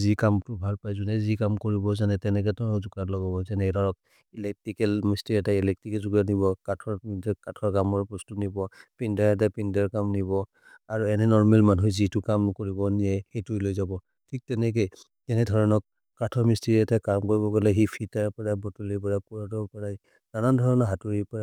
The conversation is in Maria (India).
जी काम भाल पाई, जुने जी काम करीबो जाने तेने का तोना जुकार लगबो जाने एरारक। इलेक्टिकल मिस्टीया ता इलेक्टिकल जुकार लगबो, काथार कामार पस्टो लगबो, पिंदाया ता पिंदाया काम लगबो, आर एने नॉर्मिल मान होई। जी तो काम करीबो निये इतु लगबो, काथार मिस्टीया ता काम करीबो गला ही फीटाया परा, बटली परा, पराड़ा पराई, धाना धाना हातुरी परा।